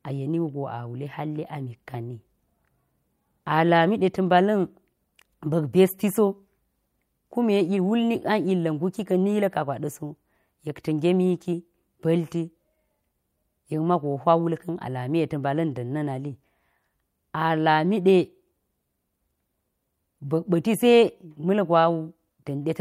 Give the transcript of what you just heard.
a yeni wugo a wule halle amik kani. A lami ɗe ta̱ mbala̱n ba̱k besti so, kume wul nik ang illa̱ nguki ka̱ni yilka gwa ɗa̱ so yek ta̱ ngemiki ba̱lti, yek mago hwa wul a lami ta̱ mbala̱n da̱n nali. a lami ɗe ba̱k pa̱ti se ta̱ ma̱l gwa wu da̱n ɗe